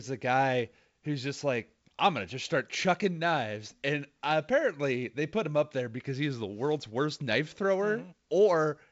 a guy who's just like, I'm gonna just start chucking knives, and apparently they put him up there because he's the world's worst knife thrower, mm-hmm. or